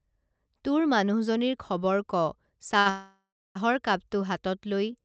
তোৰ মানুহজনীৰ খবৰ ক চাহৰ কাপটো হাতত লৈ